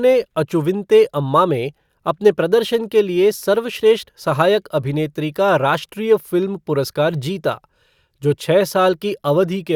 अचुविंते अम्मा में अपने प्रदर्शन के लिए सर्वश्रेष्ठ सहायक अभिनेत्री का राष्ट्रीय फ़िल्म पुरस्कार जीता, जो छः साल की अवधि के